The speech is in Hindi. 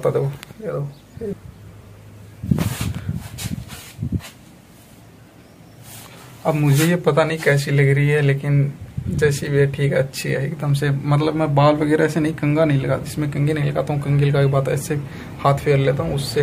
था वो अब मुझे ये पता नहीं कैसी लग रही है लेकिन जैसी भी है ठीक है अच्छी है एकदम से मतलब मैं बाल वगैरह ऐसे नहीं कंगा नहीं लगा इसमें कंगी नहीं लगाता हूँ कंगी लगा के बात ऐसे हाथ फेर लेता हूँ उससे